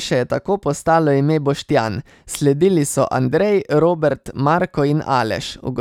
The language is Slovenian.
je tako postalo ime Boštjan, sledili so Andrej, Robert, Marko in Aleš,